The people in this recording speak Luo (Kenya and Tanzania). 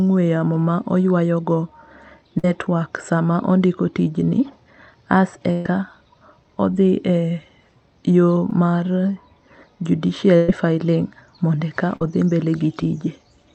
ong'we yamo ma oywayogo network sama ondiko tijni. As eka odhi e yo mar judiciary filling' mondo eka odhi mbele gi tije.